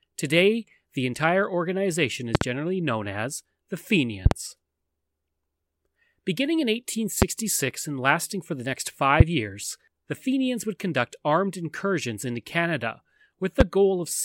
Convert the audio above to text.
today the entire organization is generally known as the Fenians. Beginning in 1866 and lasting for the next five years, the Fenians would conduct armed incursions into Canada with the goal of